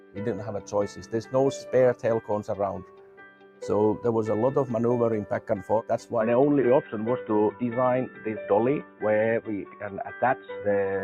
We didn't have a choice. There's no spare tail cones around. So there was a lot of maneuvering back and forth. That's why the only option was to design this dolly where we can attach the whole